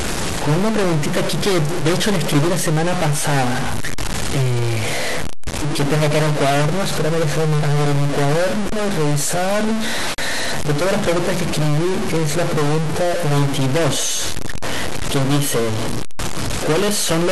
con una preguntita aquí que de hecho la escribí la semana pasada eh, y que tenga acá en el cuaderno. Espérame, déjame abrir mi cuaderno y revisar. De todas las preguntas que escribí es la pregunta 22 que dice, ¿cuáles son